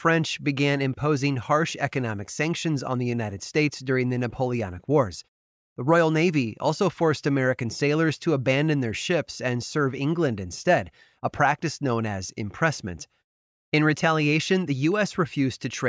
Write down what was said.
French began imposing harsh economic sanctions on the United States during the Napoleonic Wars. The Royal Navy also forced American sailors to abandon their ships and serve England instead, a practice known as impressment. In retaliation, the U.S. refused to trade